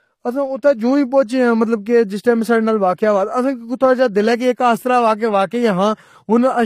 اساں اُتے جوں ہی پہنچیاں مطلب کے جس ٹیم ساڈے نال واقع ھویا اساں کویْ تھوڑا جیا دلا کے اک آسرا ہویا کہ واقع ہاں ہُن